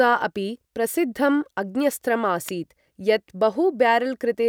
अपि प्रसिद्धम् अग्न्यस्त्रम् आसीत्, यत् बहु ब्यारल् कृते